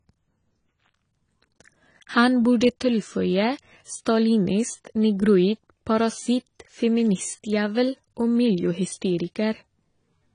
Han burde tilføye "stalinist", "negroid", "parasitt", "feministjævel" og "miljøhysteriker".